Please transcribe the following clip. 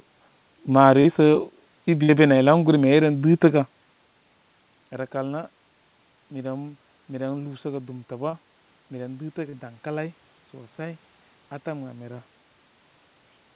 marori səi beben ai laŋguru mi reyren dɨtəgə. Rəkal nə mi ren-miren lúúsəgə dumtə bə. Miren dɨtəgə daŋkalay sosai atəm ən ami rə.